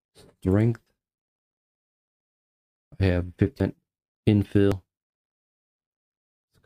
strength. I have 15% infill. Let's